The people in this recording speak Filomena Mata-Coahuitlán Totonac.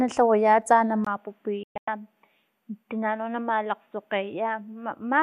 na lhawaya tsa na mapupiya tina no na malaksgokgeya ma- man